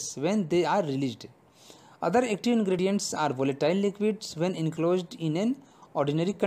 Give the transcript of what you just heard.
when they are released. Other active ingredients are volatile liquids when enclosed in an ordinary